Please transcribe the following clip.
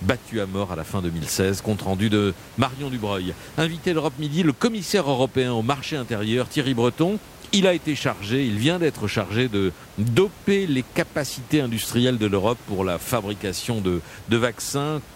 battu à mort à la fin 2016. Compte rendu de Marion Dubreuil. Invité l'Europe Midi, le commissaire européen au marché intérieur, Thierry Breton, il a été chargé, il vient d'être chargé de doper les capacités industrielles de l'Europe pour la fabrication de vaccins